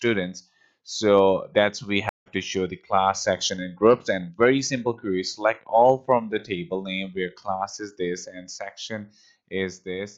students so that's we have to show the class section and groups and very simple query select all from the table name where class is this and section is this